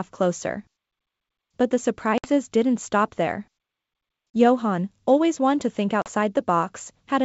closer. But the surprises didn't stop there. Johan, always one to think outside the box, had